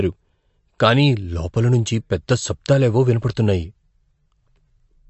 కానీ లోపలి నుంచీ పెద్ద శబ్దాలేవో వినపడుతున్నాయి.